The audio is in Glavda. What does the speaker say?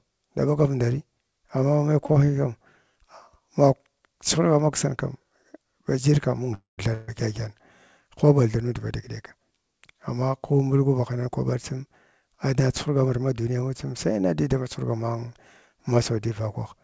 da ɓagav ndarii amma mai kwahii kam uh ma chuhurga maksin kam ba bajirkam nung thaɗaa ba dyədyən huɓa ba thaaɗ nud ba ɗek-ɗek amma ko amulga banai kwabar tsim ara da chuhurga nir na duniya amud tsim sai inna dai da ma dama chuhurga man mai saudiyya vakwah